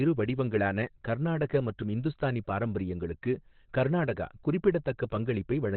இரு வடிவங்களான கர்நாடக மற்றும் இந்துஸ்தானி பாரம்பரியங்களுக்கு கர்நாடகா குறிப்பிடத்தக்க பங்களிப்பை